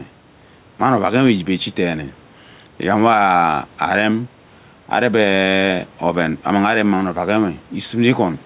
amni ovak nwe igwebe echi deene igham we arem arep oven ammang arem mani ovak ewe isune igon